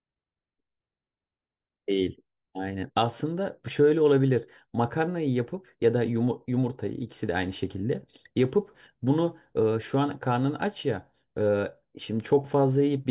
Değil. Aynen. Aslında şöyle olabilir. Makarnayı yapıp ya da yumu- yumurtayı ikisi de aynı şekilde yapıp bunu e, şu an karnın aç ya e, şimdi çok fazla yiyip